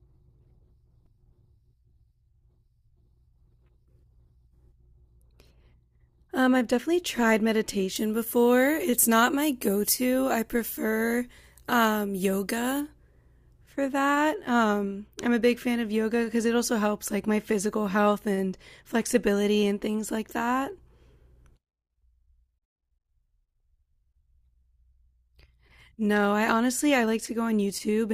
Um, I've definitely tried meditation before. It's not my go to. I prefer um, yoga For that, um, I'm a big fan of yoga because it also helps like my physical health and flexibility and things like that. No, I honestly I like to go on YouTube